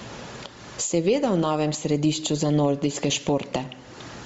Seveda v novem središču za nordijske športe.